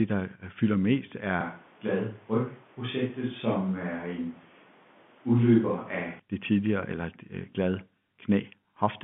det, der fylder mest, er Glad Ryg-projektet, som er en udløber af det tidligere, eller øh, Glad Knæ Hofte.